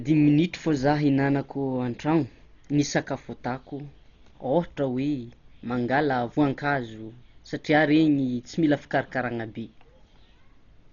dimy minitry fô zah hignanako an-tragni ny sakafo ataoko ohatra hoe mangala voankazo satria regny tsy mila fikarakarana be.